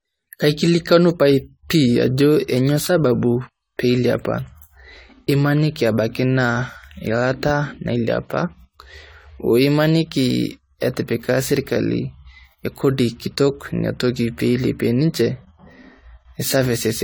Kaikilikwanu pae pii, ajo kainyoo sababu pee ilepa , imaniki abaki naa eilata nailepaa oo imaniki etipika sirkali Kodi kitok ina toki piilepie ninche services